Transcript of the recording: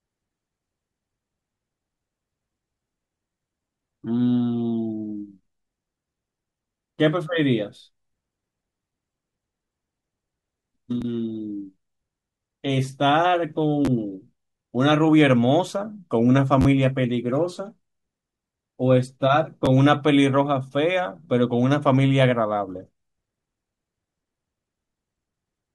Mm, ¿qué preferirías? Mm, ¿estar con una rubia hermosa, con una familia peligrosa, o estar con una pelirroja fea, pero con una familia agradable?